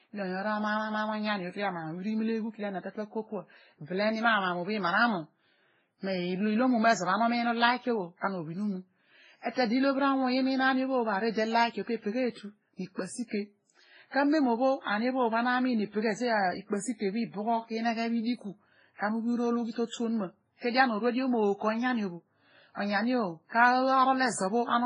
urool ughi to tu onama ona orue dio mooko onyana bho, onyani bho karol ozo b ana